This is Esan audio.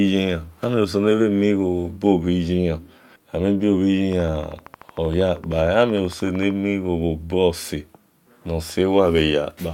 abhe miebho so nebhe mi-igho bho bi otiyan, amien ebho eso mene wamie bho obor ose, nose-wa-ya kpa,